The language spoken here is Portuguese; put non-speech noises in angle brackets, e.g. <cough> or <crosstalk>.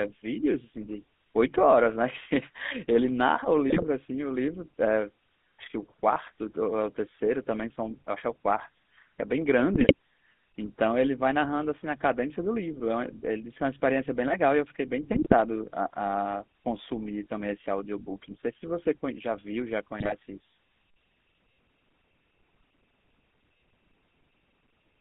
vídeos assim, de oito horas, né? <laughs> Que ele narra o livro, assim, o livro, é, acho que o quarto, ou é o terceiro também são, eu acho que é o quarto, é bem grande, então ele vai narrando assim na cadência do livro. É uma- Ele disse que é uma experiência bem legal e eu fiquei bem tentado a, a consumir também esse audiobook. Não sei se você conhe- já viu, já conhece isso.